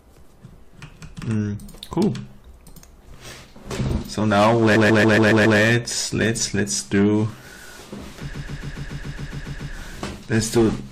Mm, cool. So now let's let's let's do let's do